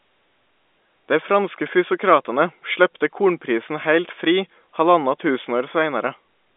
Dei franske fysiokratane slepte kornprisen heilt fri halvtanna tusenår seinare.